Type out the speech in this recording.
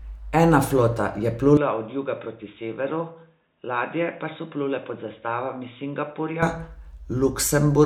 Ena flota je plula od juga proti severu, ladje pa so plule pod zastavami Singapurja, Luksemburga